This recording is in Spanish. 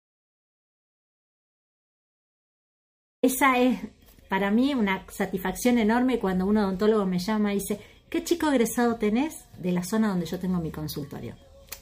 la Esa es para mí una satisfacción enorme cuando un odontólogo me llama y dice, ¿qué chico egresado tenés de la zona donde yo tengo mi consultorio?